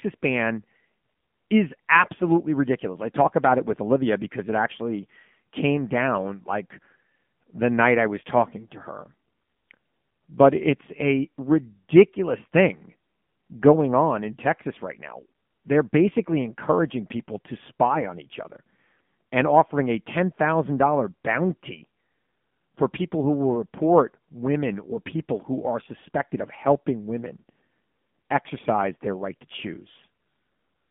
ban is absolutely ridiculous. I talk about it with Olivia because it actually came down like the night I was talking to her. But it's a ridiculous thing going on in Texas right now. They're basically encouraging people to spy on each other and offering a $10,000 bounty for people who will report women or people who are suspected of helping women exercise their right to choose.